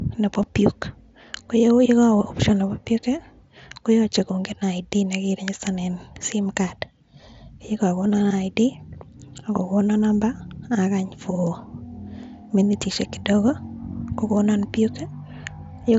nebo PUK. Ye korowe option nebo PUK koyoche kongen ID nekirijistanen simcard ye kagonon ID ak kogonon number agany for minitishek kidogo kogonon PUK. Ye